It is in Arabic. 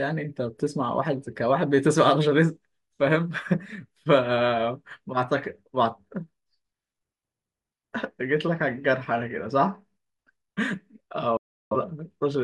يعني انت بتسمع واحد كواحد بتسمع رشا رزق فاهم ف بعتقد بعتقد جيت لك على الجرح انا كده صح؟ اه لا رشا